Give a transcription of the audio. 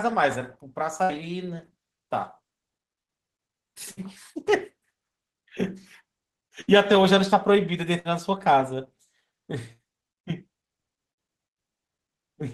mais, era pra sair, né? Tá. E até hoje ela está proibida de entrar na sua casa.